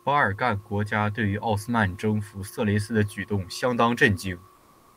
巴尔干国家对于奥斯曼征服色雷斯的举动相当震惊。